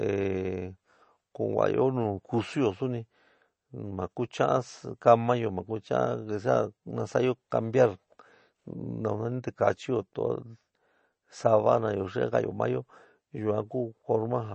ehh kuúnva'ayo nu kúsuyo suni ma kucha'an kamayo ma kucha'an que sea na sa'ayo cambiar nanani tikachɨó, todo sabanayo xi a ka ka'anyo mayo yuan ku forma ja